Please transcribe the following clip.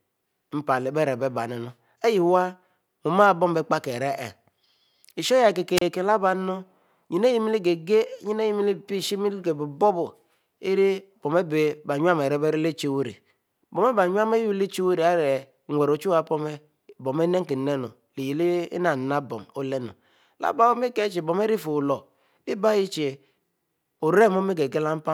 npale-bie rap abieh nuen mu aribiekikieh ari ishayaikin-kin yinne iyahmeileh gbhghieh, yinne ayeh ishieh miel gheieh bobuehbub bon aribie beynue arieh leh chieuu ure, nwure ochuwue aponieh. bon bienekin nnue, epe-enpe ole lumu, leh baieh chie oremi o'mieh gheiehgheieh leh-mpan